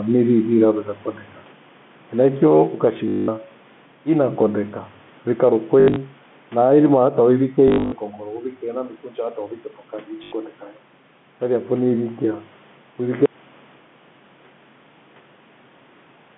miri ivi iraru ikakondeka. Enaicho ukashigha inakondeka kuwika rukwenyi nahirima hata uivike umekongolo uwikie na mikunja hata uivike sakathi ichikondekayo kathi yapho ni niiwikia, niwikia